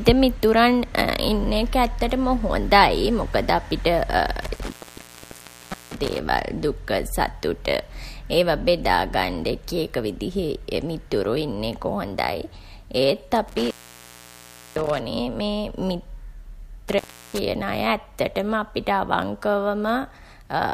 මිතුරන් ඉන්න එක ඇත්තටම හොඳයි. මොකද අපිට දේවල් දුක සතුට ඒවා බෙදා ගන්ඩ එක එක විදිහේ මිතුරෝ ඉන්න එක හොඳයි. ඒත් අපි ඕනේ මේ මිත්‍රයෝ කියන අය ඇත්තටම අපිට අවන්කවම